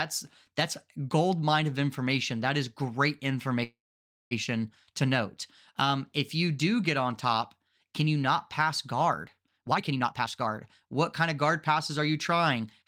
That's that's gold mine of information. That is great information to note. Um, if you do get on top, can you not pass guard? Why can you not pass guard? What kind of guard passes are you trying?